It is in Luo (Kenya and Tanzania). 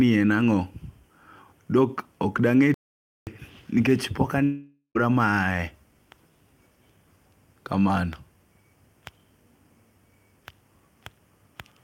ni en ang'o ,dok oka dange nikech pok aluora ma aye kamano